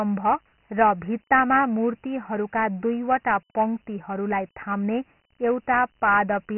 र भित्तामा मूर्तिहरूका दुईवटा पङ्क्तिलाई थाम्ने एउटा पादपीठ